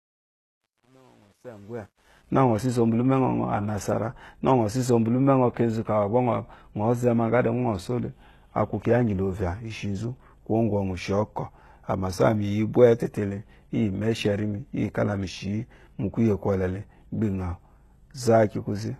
mo ɔyi siso mba ume ɔ́ ɔsaigái na ɔysiso mbala ume ɔna ɔso ana sárà kezu kewa gba ɔzo magale ákúkíyá ígi lóya eshizu kuwo gɔgú ákú kiya igi lóvía íshízú kwó gwógú lakíshõkɔ ámásá ìyì mìyì yì bwé tété ìyì mèshérí mí ìyí bwé té íyí bwẽté kálà misolé ìyí méshérímì gbà ìnyényí múkuyé kolé zàkíkú sé